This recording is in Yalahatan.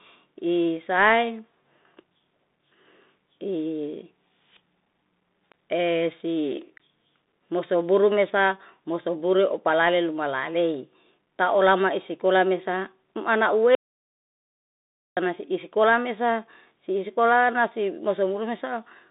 isae i esi musuburu mesa musu buru opalale luma lalei. Taolama isikola mesa anauwesi nasi isikola mesa siisikola nasi musumuru mehsa